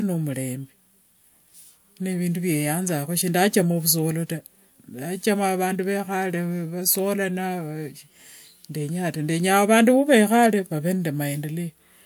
nomurembe nevindu vyeyanzakho, shindachama vusolo taa, ndachama avandu nivekhare vasolana, shindenya ga taa, nyanga vandu wivekhare vave nde maendeleo,